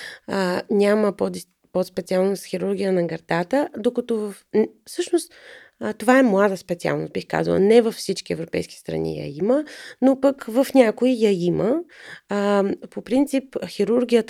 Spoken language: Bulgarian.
А, няма поддисциплина по-специално с хирургия на гърдата, докато в... всъщност това е млада специалност, бих казала. Не във всички европейски страни я има, но пък в някои я има. по принцип, хирургията